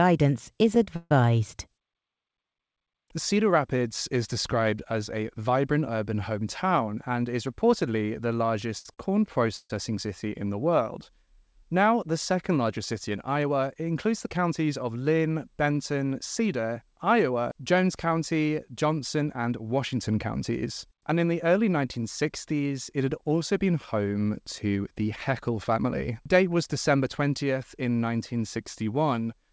guidance is advised. Cedar Rapids is described as a vibrant urban hometown and is reportedly the largest corn processing city in the world. Now, the second largest city in Iowa, it includes the counties of Linn, Benton, Cedar, Iowa, Jones County, Johnson, and Washington counties. And in the early 1960s, it had also been home to the Heckle family. Date was December 20th in 1961,